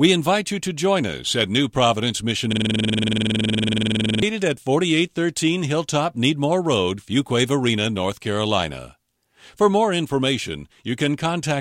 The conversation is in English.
We invite you to join us at New Providence Missionary located at 4813 Hilltop Needmore Road, Fuquay-Varina, North Carolina. For more information, you can contact